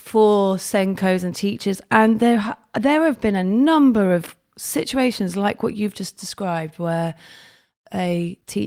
for SENCOs and teachers, and there there have been a number of situations like what you've just described where a